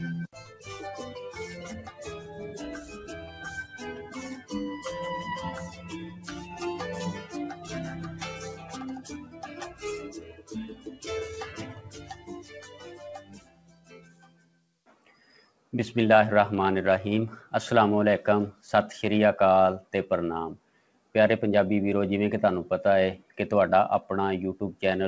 ਬਿਸਮਿਲ੍ਲਾਹਿਰਰਹਿਮਾਨਿਰਰਹੀਮ ਅਸਲਾਮ ਅਲੈਕਮ ਸਤਿ ਸ਼੍ਰੀ ਅਕਾਲ ਤੇ ਪ੍ਰਣਾਮ ਪਿਆਰੇ ਪੰਜਾਬੀ ਵੀਰੋ ਜਿਵੇਂ ਕਿ ਤੁਹਾਨੂੰ ਪਤਾ ਹੈ ਕਿ ਤੁਹਾਡਾ ਆਪਣਾ YouTube ਚੈਨਲ